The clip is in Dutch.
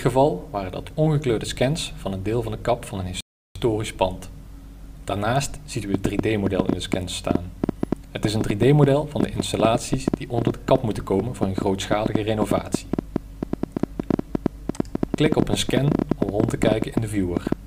geval waren dat ongekleurde scans van een deel van de kap van een historisch pand. Daarnaast ziet u het 3D-model in de scans staan. Het is een 3D-model van de installaties die onder de kap moeten komen voor een grootschalige renovatie. Klik op een scan om rond te kijken in de viewer.